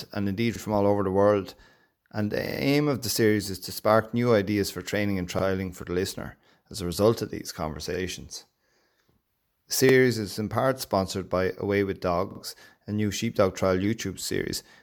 and indeed from all over the world, and the aim of the series is to spark new ideas for training and trialing for the listener as a result of these conversations. The series is in part sponsored by Away with Dogs, a new sheepdog trial YouTube series,